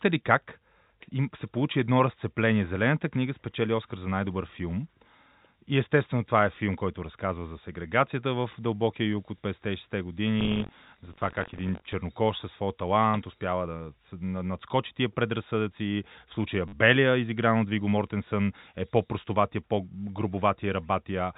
ли как им се получи едно разцепление? Зелената книга спечели Оскар за най-добър филм. И естествено това е филм, който разказва за сегрегацията в дълбокия юг от 50-60-те години, за това как един чернокож със своя талант успява да надскочи тия предразсъдъци. В случая Белия, изигран от Виго Мортенсън, е по-простоватия, по-грубоватия, рабатия,